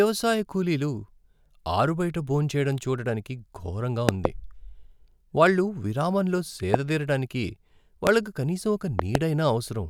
వ్యవసాయ కూలీలు ఆరుబయట భోంచేయడం చూడటానికి ఘోరంగా ఉంది. వాళ్ళు విరామంలో సేదతీరడానికి వాళ్ళకి కనీసం ఒక నీడైనా అవసరం.